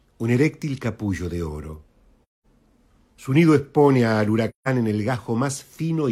un eréctil capullo de oro. Su nido expone al huracán en el gajo más fino